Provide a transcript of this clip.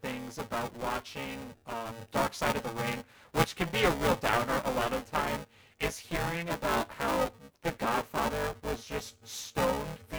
things about watching um dark side of the ring which can be a real downer a lot of the time is hearing about how the godfather was just stoned the